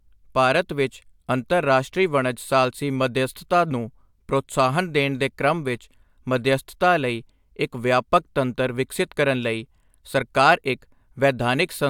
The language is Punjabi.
ਭਾਰਤ ਵਿੱਚ ਅੰਤਰਰਾਸ਼ਟਰੀ ਵਣਜ ਸਾਲਸੀ ਮਧਿਅਸਥਤਾ ਨੂੰ ਪ੍ਰੋਤਸਾਹਨ ਦੇਣ ਦੇ ਕ੍ਰਮ ਵਿੱਚ ਮਧਿਅਸਥਤਾ ਲਈ ਇੱਕ ਵਿਆਪਕ ਤੰਤਰ ਵਿਕਸਿਤ ਕਰਨ ਲਈ ਸਰਕਾਰ ਇੱਕ ਵੈਧਾਨਿਕ